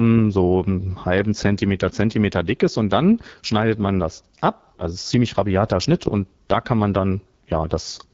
Stamm so einen halben Zentimeter, Zentimeter dick ist und dann schneidet man das ab. Also ist ziemlich rabiater Schnitt und da kann man dann ja das